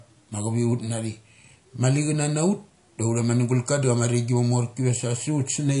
nugul ka ma arringi ma morki vase su ut sina